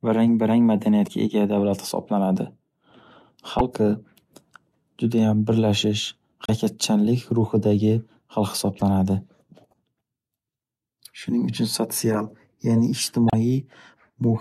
va rang-barang madaniyatga ega davlat hisoblanadi. Xalqi judayam birlashish, harakatchanlik ruhidagi xalq hisoblanadi. Shuning uchun sotsial yani ijtimoiy